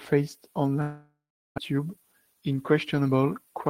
surfaced online YouTube in questionable